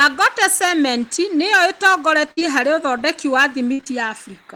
Dangote cement nĩyo ĩtongoretie harĩ ũthondeki wa thimiti Afrika.